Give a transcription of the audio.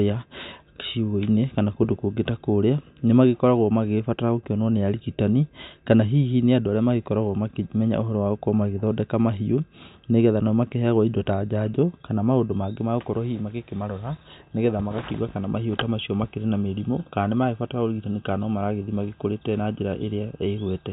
ciugũ-inĩ kana kũndũ kũngĩ ta kũrĩa nĩ magĩkoragwo magĩbatara gũkĩonwo nĩ arigitani kana hihi nĩ andũ arĩa magĩkoragwo makĩmenya ũhoro wa gũkorwo magĩthondeka mahiũ nĩgetha nĩmakĩheyagwo ĩndo ta njanjo kana maũndũ mangĩ ma gũkorwo hihi makĩmarora nĩgetha magakiuga kana mahiũ ta macio makĩrĩ na mĩrimũ kana nĩ maragĩbataraga ũrigitani kana nomaragĩthii makũrĩte na njĩra ĩrĩa ĩgwete.